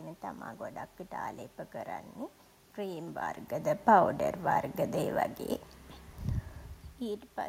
තමා ගොඩක් විට ආලේප කරන්නේ. ක්‍රීම් වර්ගද පවුඩර් වර්ගද ඒ වගේ. ඊට